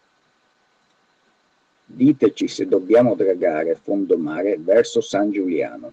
Diteci se dobbiamo dragare fondo mare verso San Giuliano